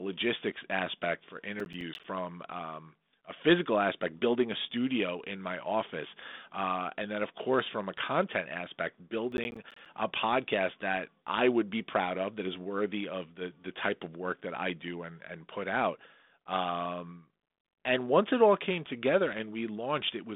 logistics aspect for interviews, from um, a physical aspect, building a studio in my office, uh, and then of course from a content aspect, building a podcast that I would be proud of, that is worthy of the the type of work that I do and and put out. Um, and once it all came together and we launched, it was